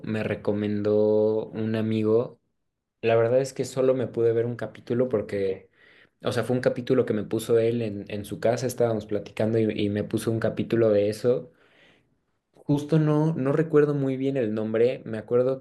me recomendó un amigo. La verdad es que solo me pude ver un capítulo porque, o sea, fue un capítulo que me puso él en, en su casa, estábamos platicando y, y me puso un capítulo de eso. Justo no, no recuerdo muy bien el nombre, me acuerdo